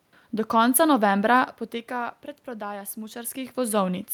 Do konca novembra poteka predprodaja smučarskih vozovnic.